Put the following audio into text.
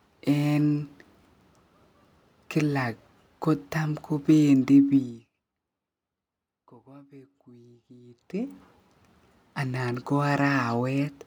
en kilak kotam kobendi biik kokobek wikit anan ko arawet,